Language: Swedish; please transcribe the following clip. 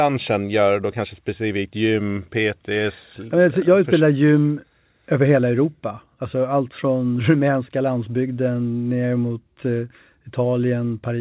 gör då kanske specifikt gym, PTs? Alltså, jag utbildar gym över hela Europa Alltså allt från rumänska landsbygden ner mot eh, Italien,